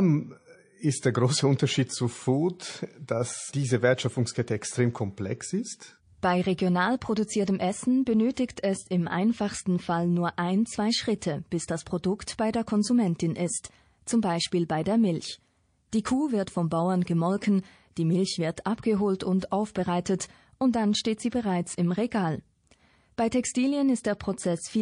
dann ist der große Unterschied zu Food, dass diese Wertschöpfungskette extrem komplex ist. Bei regional produziertem Essen benötigt es im einfachsten Fall nur ein, zwei Schritte, bis das Produkt bei der Konsumentin ist, zum Beispiel bei der Milch. Die Kuh wird vom Bauern gemolken, die Milch wird abgeholt und aufbereitet, und dann steht sie bereits im Regal. Bei Textilien ist der Prozess viel